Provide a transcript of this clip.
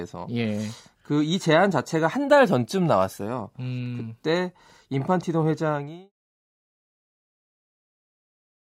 예. 그이 제안 자체가 한 달 전쯤 나왔어요. 음. 그때 임판티노 회장이 그 이런 얘기를 했었는데 그